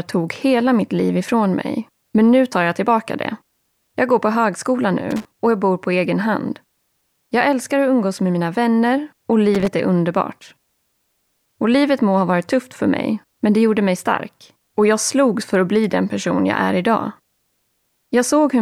tog hela mitt liv ifrån mig, men nu tar jag tillbaka det. Jag går på högskola nu och jag bor på egen hand. Jag älskar att umgås med mina vänner och livet är underbart. Och livet må ha varit tufft för mig, men det gjorde mig stark och jag slogs för att bli den person jag är idag. Jag såg hur